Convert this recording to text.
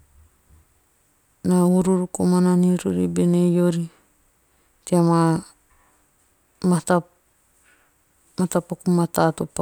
na uruuru komana rori bene eori tea maa mata. matapaku mataa to